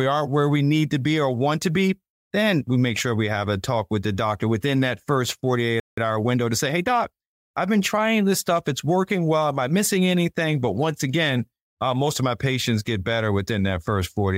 aren't where we need to be or want to be, then we make sure we have a talk with the doctor within that first 48 hour window to say, Hey, doc, I've been trying this stuff. It's working well. Am I missing anything? But once again, uh, most of my patients get better within that first 48